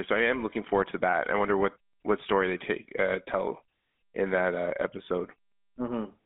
So I am looking forward to that. I wonder what what story they take uh, tell in that uh, episode. Mm-hmm.